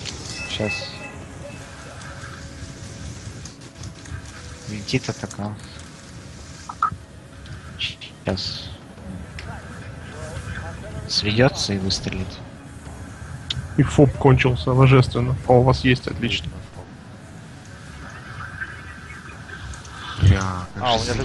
Сейчас. Видите-то такая Сейчас. Сведется и выстрелит. И фоб кончился, божественно. А у вас есть, отлично. Бля, а, у меня же